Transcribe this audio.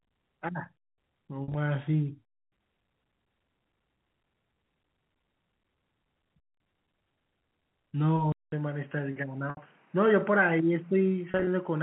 ¿Cómo así? No, este man está desganado. No, yo por ahí estoy saliendo con